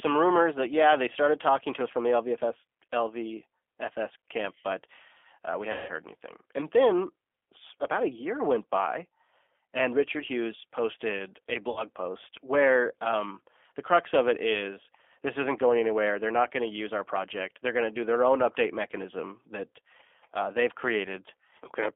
some rumors that yeah, they started talking to us from the LVFS LVFS camp, but uh, we heard anything. And then about a year went by, and Richard Hughes posted a blog post where um, the crux of it is this isn't going anywhere. They're not going to use our project. They're going to do their own update mechanism that uh, they've created. Okay.